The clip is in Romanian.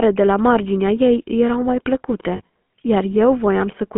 de la marginea ei erau mai plăcute, iar eu voiam să